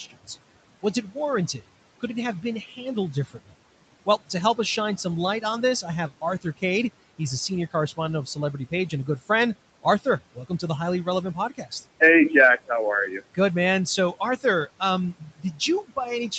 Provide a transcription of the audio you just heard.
questions. Was it warranted? Could it have been handled differently? Well, to help us shine some light on this, I have Arthur Kade. He's a senior correspondent of Celebrity Page and a good friend. Arthur, welcome to the Highly Relevant Podcast. Hey, Jack, how are you? Good, man. So, Arthur, um, did you by any chance